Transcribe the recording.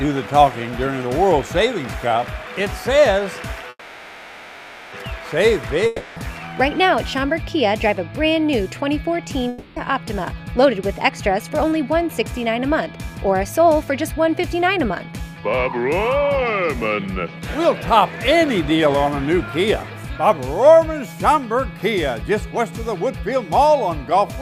do the talking during the World Savings Cup. It says, save big. Right now at Schaumburg Kia, drive a brand new 2014 Optima loaded with extras for only $169 a month or a Soul for just $159 a month. Bob Rohrman, We'll top any deal on a new Kia. Bob Rohrman's Schaumburg Kia, just west of the Woodfield Mall on Golf